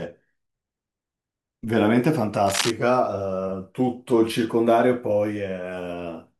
è veramente fantastica. Eh, tutto il circondario poi è,